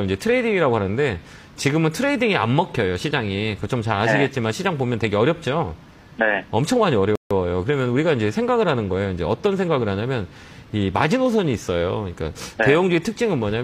이제 트레이딩이라고 하는데 지금은 트레이딩이 안 먹혀요 시장이. 그 좀 잘 아시겠지만 시장 보면 되게 어렵죠. 네. 엄청 많이 어려워요. 그러면 우리가 이제 생각을 하는 거예요. 이제 어떤 생각을 하냐면 이 마지노선이 있어요. 그러니까 네. 대형주의 특징은